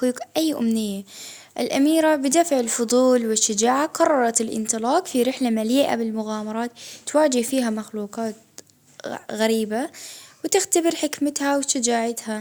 أي أمنية، الأميرة بدافع الفضول والشجاعة، قررت الإنطلاق في رحلة مليئة بالمغامرات تواجه فيها مخلوقات غريبة وتختبر حكمتها، وشجاعتها.